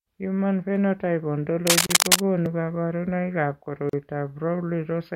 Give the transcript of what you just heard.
Human Phenotype Ontology kokonu kabarunoikab koriotoab Rowley